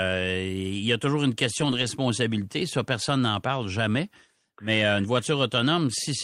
euh, y a toujours une question de responsabilité. Ça, personne n'en parle jamais. Mais euh, une voiture autonome, si c'est